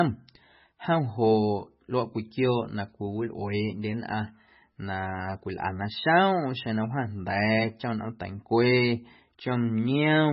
jom joꞌ luaꞌ cwii quiooꞌ na cwiwilꞌueeꞌndye nnꞌaⁿ na cwilꞌana xomꞌm xeⁿ na wjaⁿ jnda̱a̱ chom nꞌoomteincwe, chom niom